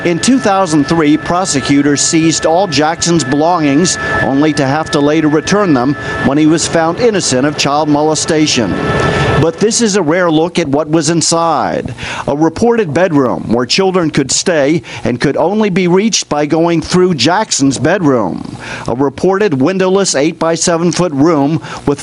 In 2003, prosecutors seized all Jackson's belongings, only to have to later return them when he was found innocent of child molestation. But this is a rare look at what was inside a reported bedroom where children could stay and could only be reached by going through Jackson's bedroom. A reported windowless 8 by 7 foot room with